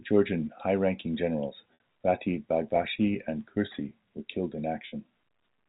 Georgian high-ranking generals, Rati Baghvashi and Khursi were killed in action.